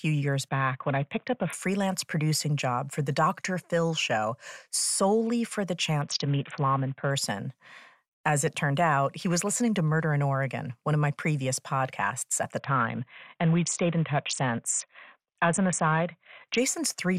few years back when I picked up a freelance producing job for the Dr. Phil show solely for the chance to meet Flom in person. As it turned out, he was listening to Murder in Oregon, one of my previous podcasts at the time, and we've stayed in touch since. As an aside, Jason's three